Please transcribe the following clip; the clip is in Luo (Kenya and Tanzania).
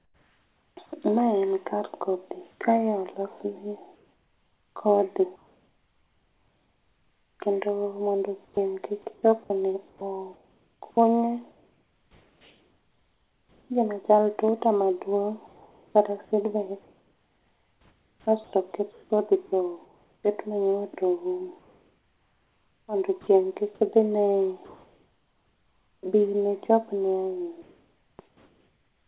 Mae en kar kodhi, kae olosi gi kodhi kendo mondo chieng kik chopne. Gini chal tuta maduong kata kasto oket kodhi toket manyiwa to oum mondo chieng kik dhine, din ne chopne ahinya